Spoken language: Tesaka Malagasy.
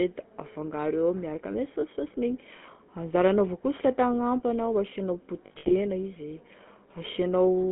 da afangaro eo miaraka ame saosisaosiny igny, anzaranao avao koa sha e ta hanampy anao asiagnao potikena izy, asiagnao